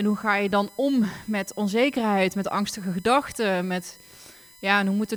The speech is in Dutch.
hoe ga je dan om met onzekerheid, met angstige gedachten, met ja, en hoe moet het